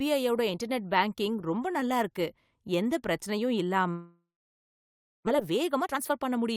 எஸ்பிஐயோட internet banking ரொம்ப நல்லா இருக்கு. எந்த பிரச்சனையும் இல்லாம என்னால வேகமா ட்ரான்ஸ்ஃபர் பண்ண